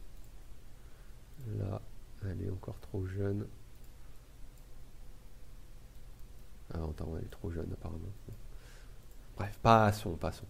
Là, elle est encore trop jeune. Ah, attends, elle est trop jeune apparemment. Bref, passons, passons.